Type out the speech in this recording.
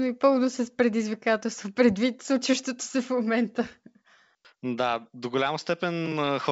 но и пълно с предизвикателство, предвид случващото се в момента. Да, до голяма степен